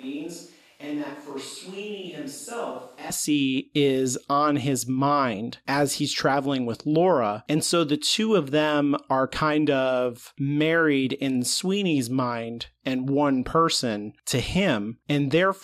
means, and that for Sweeney himself, Essie is on his mind as he's traveling with Laura. And so the two of them are kind of married in Sweeney's mind and one person to him, and therefore